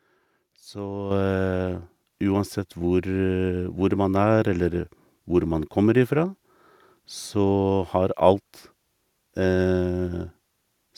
Så uansett hvor hvor man er eller hvor man kommer ifra, så har alt